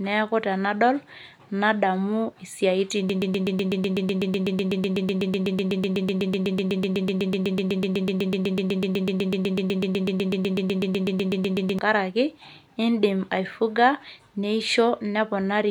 neeku tenadol nadamu isiatin tenkaraki iidim aifuga, neisho neponari,